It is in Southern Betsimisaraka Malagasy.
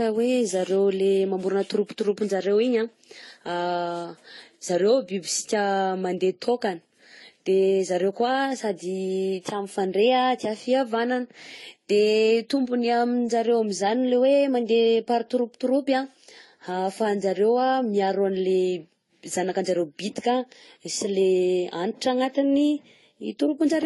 ka hoe zareo le mamorona troupe troupe-njareo igny a zareo biby tsy tia mandeha taokana, de zareo koà sady tia mifandre, tia fihavanana de tombony aminjareo amin'izany le hoe mandeha par troupe troupe a afahanjareo miaro an'le zanak'anjareo bitika sy le antitra agnatiny troupe-njareo